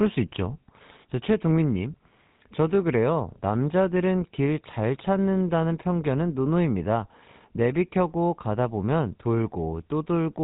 그럴 수 있죠. 자, 최동민님. 저도 그래요. 남자들은 길 잘 찾는다는 편견은 노노입니다. 내비켜고 가다 보면 돌고 또 돌고